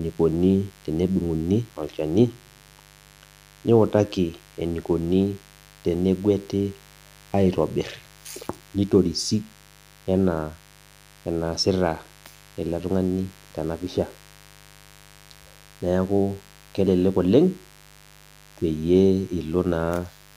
enikoni tenedung'uni olchani, niutaki enikoni tenegueti aitobirr nitorisi enaa enaasita ele tung'ani tenapisha. Neeku kelelek oleng', peyie ilo naa